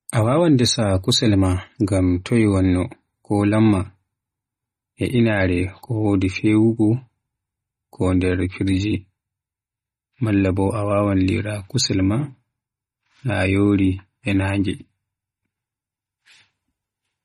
A wawan ndesa kusel maa ngam toy wonno ko lamma e inaare ko wodi fewugo ba nder firji, malla bo a wawan lira kusel maa na yoori e nange.